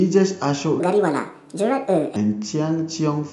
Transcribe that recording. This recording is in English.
Vijesh Ashok Ghariwala Gerard Ee and Chia Cheong